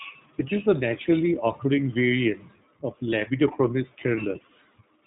It is a naturally occurring variant of "Labidochromis caeruleus".